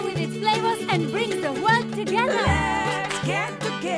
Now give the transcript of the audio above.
with its flavors and brings the world together. Let's get together